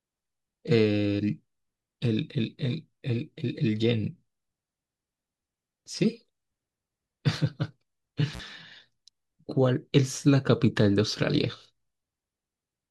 El, el, el, el, el, el, el yen. ¿Sí? ¿Cuál es la capital de Australia?